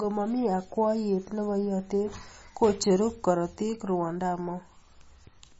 komami akwayet nebo iotet kocheru karotik Rwondo ab moo.